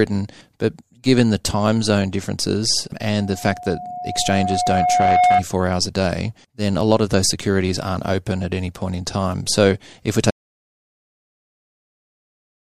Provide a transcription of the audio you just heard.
Britain, but given the time zone differences and the fact that exchanges don't trade 24 hours a day, then a lot of those securities aren't open at any point in time. So, if we take